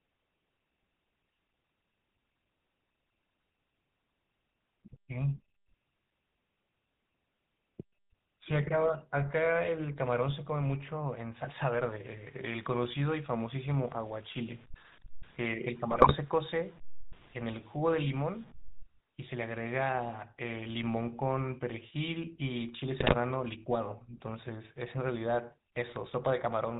Ok. Sí, acá, acá el camarón se come mucho en salsa verde, eh, el conocido y famosísimo aguachile, que el camarón se cose en el jugo de limón y se le agrega eh, limón con perejil y chile serrano licuado. Entonces es en realidad eso, sopa de camarón